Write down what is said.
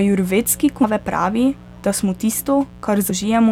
Ajurvedski prebave pravi, da smo tisto, kar zaužijemo